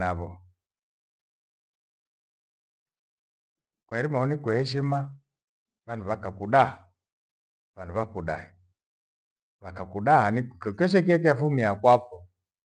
Kwairima unikwe heshima vandu vakakudaa, vandu vakakudai. Wakakudaa niku chochose kya chafumia kwafo.